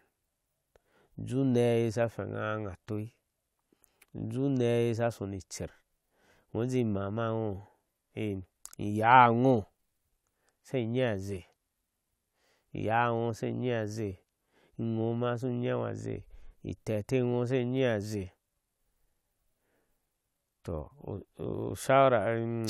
ujii unee eye asha shona a haŋa tsi uji unee eye a sha shoni icer gojii mama ŋo iyáá ŋo shs nyese inŋma shu nyeze itiŋ se nyeze toh ushwara eme